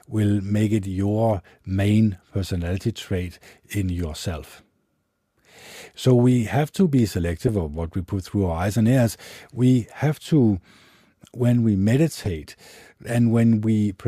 will make it your main personality trait in yourself. So we have to be selective of what we put through our eyes and ears. We have to, when we meditate and when we pray